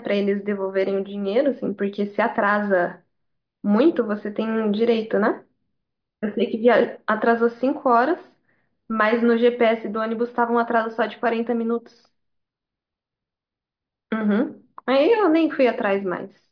para eles devolverem o dinheiro, assim, porque se atrasa muito, você tem um direito, né? Eu sei que via... atrasou 5 horas, mas no GPS do ônibus estava um atraso só de 40 minutos. Uhum. Aí eu nem fui atrás mais.